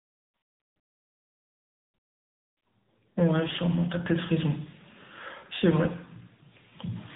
Ouais, sûrement, t'as peut-être raison. C'est vrai.